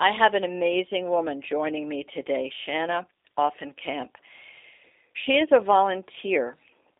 I have an amazing woman joining me today, Shana Aufenkamp. She is a volunteer